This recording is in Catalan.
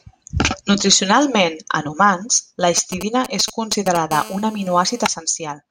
Nutricionalment, en humans, la histidina és considerada un aminoàcid essencial,